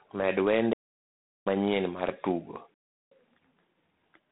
med wende manyien mar tugo